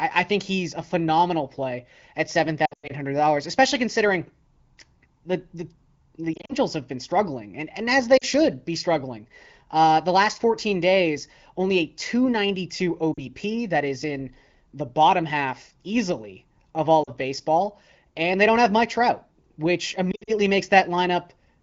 I, I think he's a phenomenal play at $7,800, especially considering the, the the Angels have been struggling and and as they should be struggling. Uh, the last 14 days, only a 292 OBP that is in the bottom half easily of all of baseball, and they don't have Mike Trout, which immediately makes that lineup